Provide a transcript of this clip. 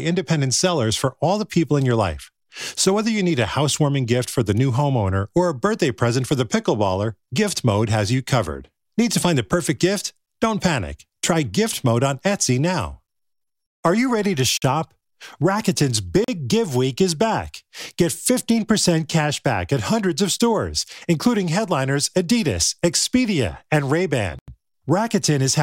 independent sellers for all the people in your life. So whether you need a housewarming gift for the new homeowner or a birthday present for the pickleballer, Gift Mode has you covered. Need to find the perfect gift? Don't panic. Try Gift Mode on Etsy now. Are you ready to shop? Rakuten's Big Give Week is back. Get 15% cash back at hundreds of stores, including headliners Adidas, Expedia, and Ray-Ban. Rakuten is